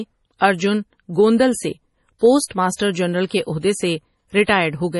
ارجن گوندل سے post master general کے عہدے سے ریٹائرڈ ہو